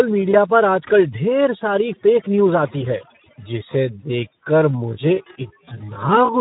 media पर आजकल ढेर सारी फ़ेक न्यूज़ आती है जिसे देख कर मुझे इतना